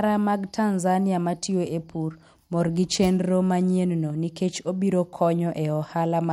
mag Tanzania matiyo e pur, mor gi chenro manyienno nikech obiro konyo e ohala